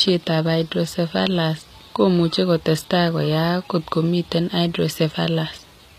ab hydrocephalus komuch kotestai koyaak kot komiten hydrocephalus